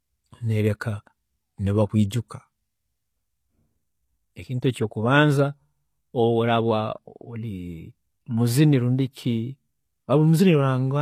neereka nibakwiijuka. Ekintu ekyokubanza oraaba ori muzininrundi ki muzini rurangaanwa